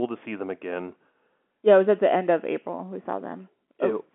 to see them again. Yeah, it was at the end of April we saw them uh,